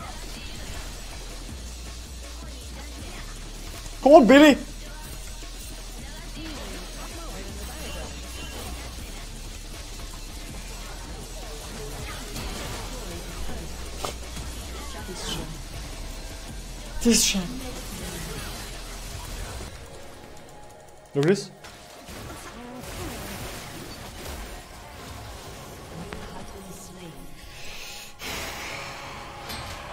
Come on, Billy. This shot. Look at this.